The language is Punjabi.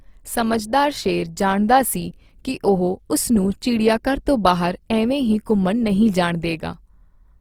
ਸਮਝਦਾਰ ਸ਼ੇਰ ਜਾਣਦਾ ਸੀ ਕੀ ਉਹ ਉਸ ਨੂੰ ਚਿੜੀਆਘਰ ਤੋਂ ਬਾਹਰ ਐਵੇਂ ਹੀ ਘੁੰਮਣ ਨਹੀਂ ਜਾਣ ਦਏਗਾ।